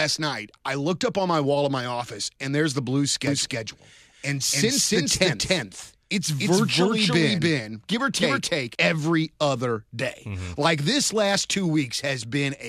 last night, I looked up on my wall of my office and there's the Blues schedule. And since the 10th, it's virtually been, give or take, every other day. Mm-hmm. Like this last two weeks has been a